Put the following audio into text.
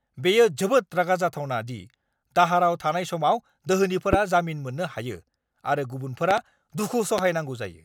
बेयो जोबोद रागा जाथावना दि दाहाराव थानाय समाव दोहोनिफोरा जामिन मोननो हायो आरो गुबुनफोरा दुखु सहायनांगौ जायो।